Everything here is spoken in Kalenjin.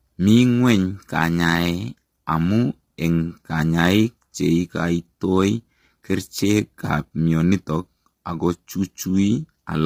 Mii ngweny kanyae amuu eng kanyaik cheikaitoi kericheek ap mionitok akochuchui